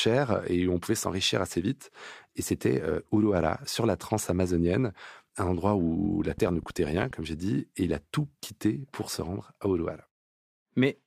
chère et où on pouvait s'enrichir assez vite. Et c'était euh, sur la amazonienne, un endroit où la terre ne coûtait rien, comme j'ai dit. Et il a tout quitté pour se rendre à Uruara. Mais